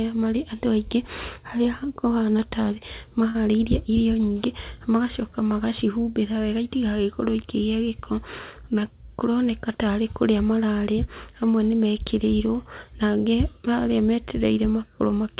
marĩ andũ aingĩ harĩa kũhana tarĩ maharĩirie irio nyingĩ magacoka magacihumbĩra wega itigagĩkorwo ikĩgia gĩko. Na kũroneka tarĩ kũrĩa mararĩa amwe nĩmekĩrĩirwo na angĩ harĩa metereire makorwo